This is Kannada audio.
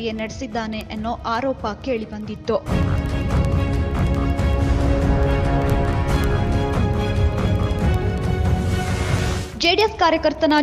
ಕ್ರಿಯೆ ನಡೆಸಿದ್ದಾನೆ ಎನ್ನೋ ಆರೋಪ ಕೇಳಿಬಂದಿತ್ತು ಜೆಡಿಎಸ್ ಕಾರ್ಯಕರ್ತನ